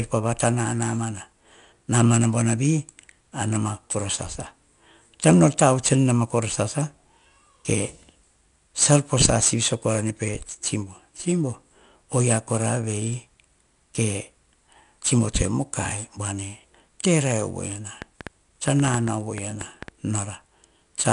er pah vatana namana nama nabuanavi. Amana korosasa taim nol tavuts en nama korosasa. Ke salposa sivisa korane pe tsibo. Oia koro vei ke tsiro tsoe mukai buane te revue na. Tsa manao ovoinora